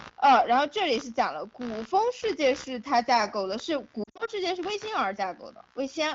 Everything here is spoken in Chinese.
呃，然后这里是讲了古风世界是它架构的，是古风世界是魏仙儿架构的，魏仙